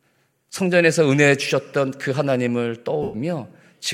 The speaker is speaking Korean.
성전에서 은혜 주셨던 그 하나님을 떠오르며